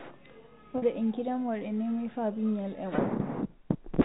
Ore enkiremore nemishaa pinyal emanyara